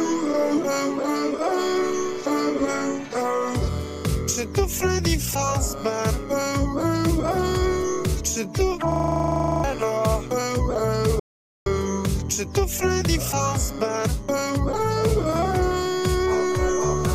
Czy to Freddy Fazbear? Czy to o cholera? Czy to Freddy Fazbear?